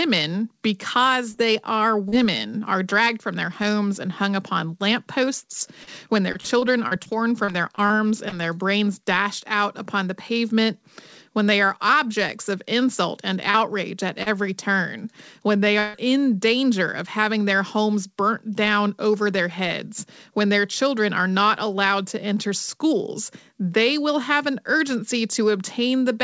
women, because they are women, are dragged from their homes and hung upon lampposts, when their children are torn from their arms and their brains dashed out upon the pavement, when they are objects of insult and outrage at every turn, when they are in danger of having their homes burnt down over their heads, when their children are not allowed to enter schools, they will have an urgency to obtain the